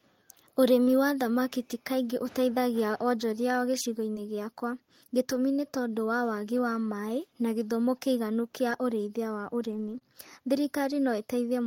Ũrĩmi wa thamaki ti kaingĩ ũteithagia wonjoria gĩcigo-inĩ gĩakwa. Gĩtũmi nĩ tondũ wa wagi wa maĩ na gĩthomo kĩiganu kĩa ũrĩithia wa ũrĩmi. Thirikari no ĩteithie